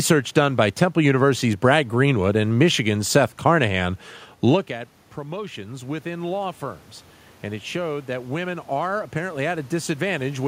research done by Temple University's Brad Greenwood and Michigan's Seth Carnahan look at promotions within law firms. And it showed that women are apparently at a disadvantage